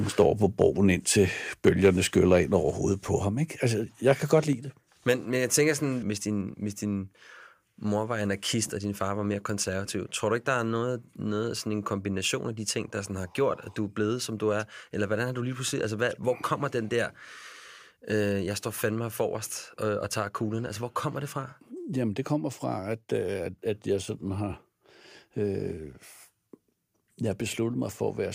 står på borgen indtil bølgerne skyller ind over hovedet på ham. Ikke? Altså, jeg kan godt lide det. Men, men jeg tænker sådan, hvis din, hvis din mor var anarkist, og din far var mere konservativ, tror du ikke, der er noget, noget sådan en kombination af de ting, der sådan har gjort, at du er blevet, som du er? Eller hvordan har du lige pludselig... Altså, hvad, hvor kommer den der... Øh, jeg står fandme forrest og, øh, og tager kuglen. Altså, hvor kommer det fra? Jamen, det kommer fra, at, øh, at, at jeg sådan har... Øh, jeg besluttede mig for at være